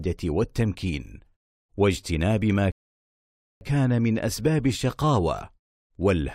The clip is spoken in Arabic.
والتمكين واجتناب ما كان من اسباب الشقاوه